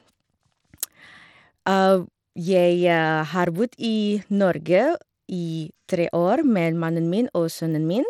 Jeg har bodd i Norge i tre år med mannen min og sønnen min.